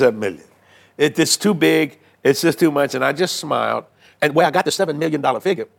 $7 million. It, it's too big it's just too much. And I just smiled. And where I got the $7 million figure